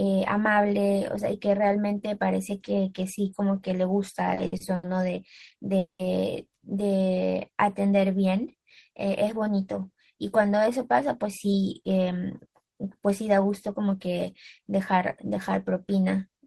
eh, amable, o sea, y que realmente parece que, que sí, como que le gusta eso, ¿no? De, de, de atender bien, eh, es bonito. Y cuando eso pasa, pues sí, em, pues sí da gusto como que dejar, dejar propina.